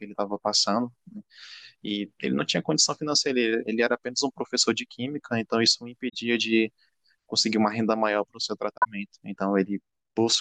ele estava passando e ele não tinha condição financeira, ele, ele era apenas um professor de química, então isso o impedia de conseguir uma renda maior para o seu tratamento. Então ele buscou